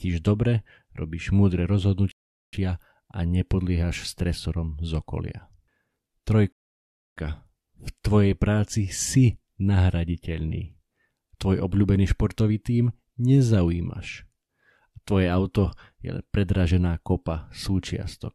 cítiš dobre, robíš múdre rozhodnutia a nepodliehaš stresorom z okolia. Trojka v tvojej práci si nahraditeľný. Tvoj obľúbený športový tím nezaujímaš. Tvoje auto je predražená kopa súčiastok.